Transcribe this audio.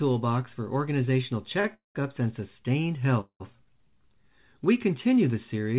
toolbox for organizational checkups and sustained health. We continue the series